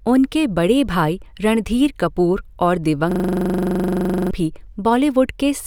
उनके बड़े भाई रणधीर कपूर और दिवंगत भी बॉलीवुड के